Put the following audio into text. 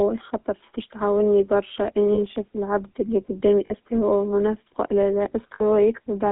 قراءة العقول، إنه لو قدرت إنك تجرا عقل اللي قدامك وتفهم وش يفكر، إنت إمتلكته خلاص، دريت